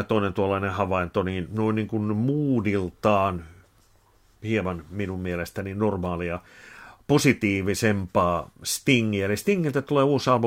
toinen tuollainen havainto, niin noin niin kuin muudiltaan hieman minun mielestäni normaalia positiivisempaa Stingiä. Eli Stingiltä tulee uusi